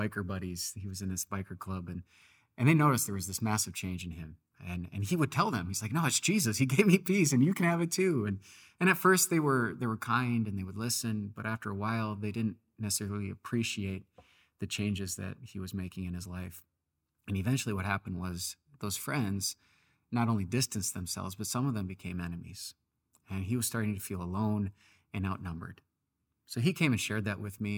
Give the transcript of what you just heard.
biker buddies. He was in this biker club, and and they noticed there was this massive change in him. And, and he would tell them, he's like, no, it's Jesus. He gave me peace and you can have it too. And, and at first they were, they were kind and they would listen, but after a while they didn't necessarily appreciate the changes that he was making in his life. And eventually what happened was those friends not only distanced themselves, but some of them became enemies. And he was starting to feel alone and outnumbered. So he came and shared that with me.